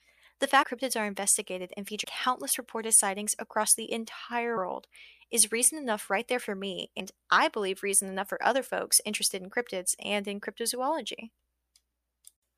The fact cryptids are investigated and featured countless reported sightings across the entire world is reason enough right there for me, and I believe reason enough for other folks interested in cryptids and in cryptozoology.